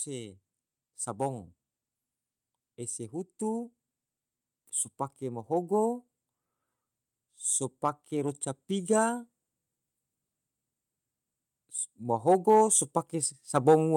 se sabong ese hutu sopake mahogo, sopake roca piga mohogo sopake sabong ua